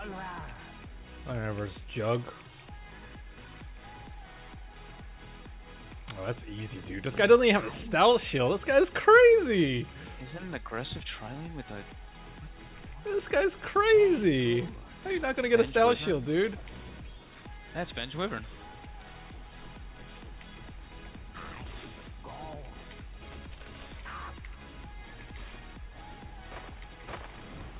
Whatever's Jug. Oh, that's easy, dude. This guy doesn't even have a stout shield. This guy's crazy. Isn't an aggressive trailing with a this guy's crazy. How are you not gonna get Venge a stout shield, dude? That's Venge Wyvern.